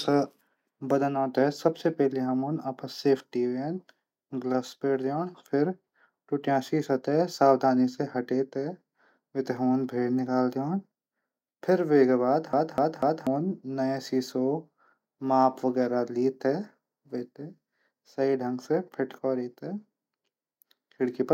बदनो तै सबसे पैली अपड सेफ्टी कन। फिर टुट्यां सीसा थै सावधानी से हटे कि वेथे हमन भैर निकाल दीण फिर वेक बाद नै सीसा कू माप लीण सही ढंग से फिट कौरी दीण।